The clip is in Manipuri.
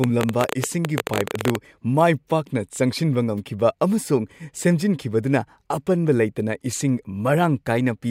ꯐꯨꯝꯂꯝꯕ ꯏꯁꯤꯡꯒꯤ ꯄꯥꯏꯞ ꯑꯗꯨ ꯃꯥꯏ ꯄꯥꯛꯅ ꯆꯪꯁꯤꯟꯕ ꯉꯝꯈꯤꯕ ꯑꯃꯁꯨꯡ ꯁꯦꯝꯖꯤꯟꯈꯤꯕꯗꯨꯅ ꯑꯄꯟꯕ ꯂꯩꯇꯅ ꯏꯁꯤꯡ ꯃꯔꯥꯡ ꯀꯥꯏꯅ